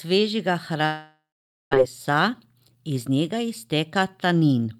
svežega lesa, iz njega izteka tanin.